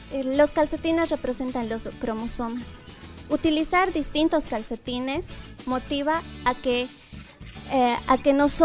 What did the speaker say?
eh, los calcetines representan los cromosomas. Utilizar distintos calcetines motiva a que, eh, a que